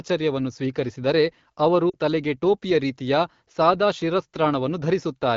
ಬ್ರಹ್ಮಚರ್ಯವನ್ನು ಸ್ವೀಕರಿಸಿದರೆ, ಅವರು ತಲೆಗೆ ಟೋಪಿಯ ರೀತಿಯ ಸಾದಾ ಶಿರಸ್ತ್ರಾಣವನ್ನು ಧರಿಸುತ್ತಾರೆ.